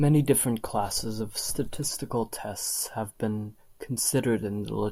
Many different classes of statistical tests have been considered in the